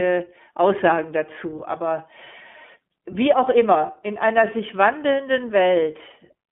Aussagen dazu, aber wie auch immer, in einer sich wandelnden Welt